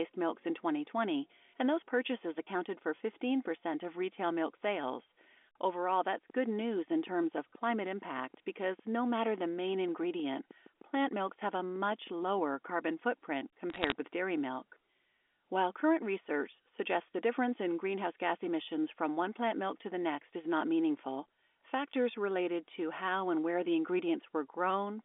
based milks in 2020, and those purchases accounted for 15% of retail milk sales. Overall, that's good news in terms of climate impact because no matter the main ingredient, plant milks have a much lower carbon footprint compared with dairy milk. While current research suggests the difference in greenhouse gas emissions from one plant milk to the next is not meaningful, Factors related to how and where the ingredients were grown,